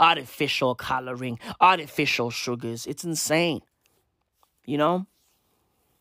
artificial coloring, artificial sugars. It's insane. You know?